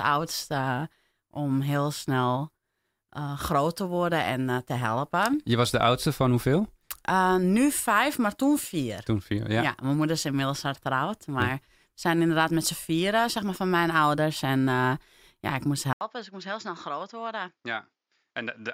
oudste om heel snel groot te worden en te helpen. Je was de oudste van hoeveel? nu vijf, maar toen vier. Toen vier, ja. Ja, mijn moeder is inmiddels hertrouwd, maar zijn inderdaad met z'n vieren, zeg maar, van mijn ouders. En eh, ja, ik moest helpen. Dus ik moest heel snel groot worden. Ja. En de, de